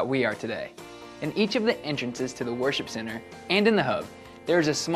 we are today. In each of the entrances to the worship center and in the hub, there is a small